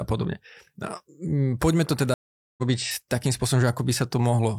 a podobne. No, poďme to teda urobiť takým spôsobom, že ako by sa to mohlo